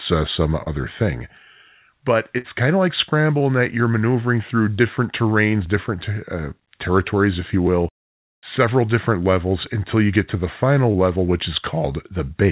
uh, some other thing. But it's kind of like Scramble in that you're maneuvering through different terrains, different ter- uh, territories, if you will, several different levels until you get to the final level, which is called the